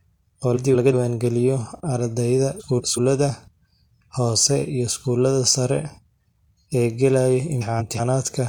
ama suuq ugu iibiyan qudaar taas